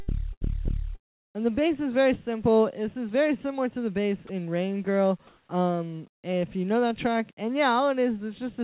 And the bass is very simple. This is very similar to the bass in Raingurl. Um, if you know that track, and yeah, all it is is just this